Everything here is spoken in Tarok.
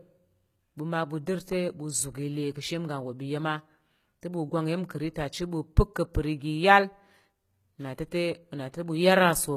ɓu ma ɓu dər te ɓu zuk i le ka̱ she iyang iga wop iya̱m a te wu gwang iya̱m ka̱ ri ta chit ɓu pək ka̱ pər iga yal na te te ɓu na te ɓu yar aso